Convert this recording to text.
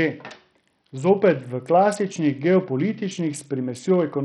zopet v klasičnih geopolitičnih s primesjo